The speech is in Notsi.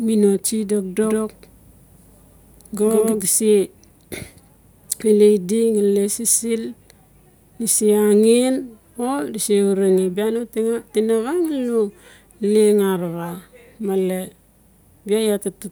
mino tsie dokdok o gita se ilei di ngali le sisil. Dise angen o dise urange bia no tinaxa ngali no leng arara